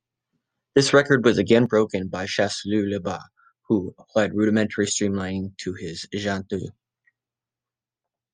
This record was again broken by Chasseloup-Laubat, who applied rudimentary streamlining to his Jeantaud.